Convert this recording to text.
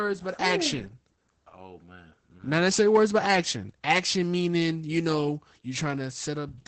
words, but action. Oh man. Mm-hmm. Not necessarily words, but action. Action meaning, you know, you're trying to set up